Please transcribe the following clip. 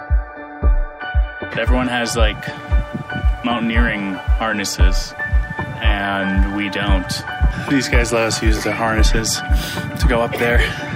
Everyone has like mountaineering harnesses, and we don't. These guys let us use the harnesses to go up there,